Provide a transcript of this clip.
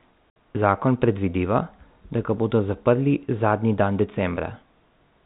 Zakon predvideva, da ga bodo zaprli zadnji dan decembra.